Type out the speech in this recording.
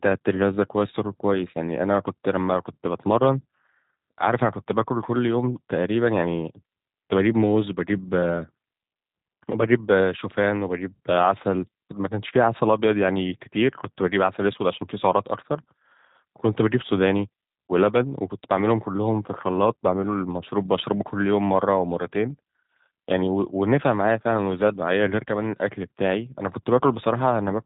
تغذى كويس تاكل كويس يعني أنا كنت لما كنت بتمرن عارف أنا كنت باكل كل يوم تقريبا يعني كنت بجيب موز بجيب بجيب آه، شوفان وبجيب آه، عسل ما كانش فيه عسل ابيض يعني كتير كنت بجيب عسل اسود عشان فيه سعرات اكتر كنت بجيب سوداني ولبن وكنت بعملهم كلهم في الخلاط بعمله المشروب بشربه كل يوم مره ومرتين يعني و- ونفع معايا فعلا وزاد معايا غير كمان الاكل بتاعي انا كنت باكل بصراحه انا